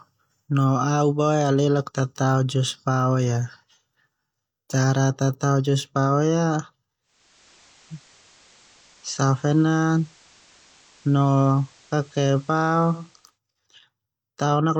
no au alelak tatao jus pao. Cara tatao jus pao ia save na kakee pao a, tao